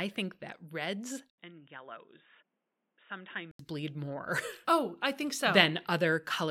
I think that reds and yellows sometimes bleed more. Oh, I think so. than other colors